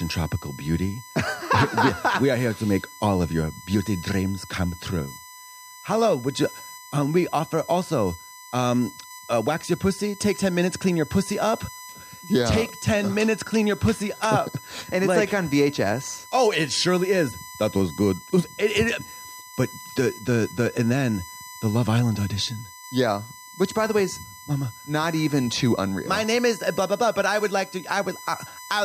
tropical beauty. we, we, are here to make all of your beauty dreams come true. Hello, would you? Um, we offer also um, uh, wax your pussy, take 10 minutes, clean your pussy up. Yeah. Take 10 minutes, clean your pussy up. and it's like, like, on VHS. Oh, it surely is. That was good. It, it, it, but the the the and then the Love Island audition. Yeah. Which, by the way, is Mama. not even too unreal. My name is uh, blah blah blah, but I would like to. I would. I, uh, I would